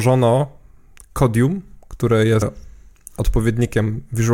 stworzono Codium, które jest e, odpowiednikiem Visual